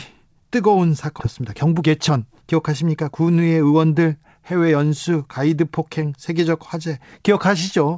뜨거운 사건이 벌어졌습니다. 경북 예천 기억하십니까? 군의회 의원들 해외 연수, 가이드 폭행, 세계적 화제 기억하시죠?